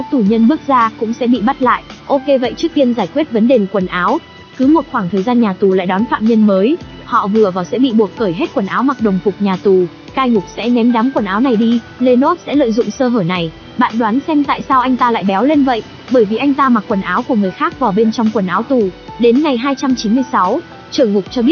tù nhân bước ra cũng sẽ bị bắt lại. Ok vậy trước tiên giải quyết vấn đề quần áo. Cứ một khoảng thời gian nhà tù lại đón phạm nhân mới, họ vừa vào sẽ bị buộc cởi hết quần áo mặc đồng phục nhà tù, cai ngục sẽ ném đám quần áo này đi, Lenov sẽ lợi dụng sơ hở này. Bạn đoán xem tại sao anh ta lại béo lên vậy? Bởi vì anh ta mặc quần áo của người khác vào bên trong quần áo tù. Đến ngày 296, trưởng ngục cho